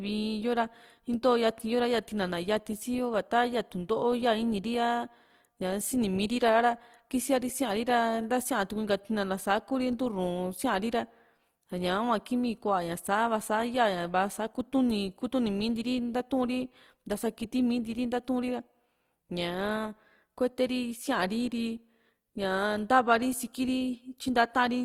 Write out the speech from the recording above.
in yo ra into yati yo´ra yaa tina na yati si´yo ka ta yaa tundo´o ya ini ri a sinimi ri ra kisiari siari ra nta sia tuuku inka tina na sakuri ntu rrun siari ra ñaka hua kiimi kua ña sa vaa sa ya´ña vasa kutuni mii ntii ri ntaturi ntasa kiti miinti ri ntaturi ra ñaa kueteri siari ri ñaa ntava ri isikiri tyinta ta´an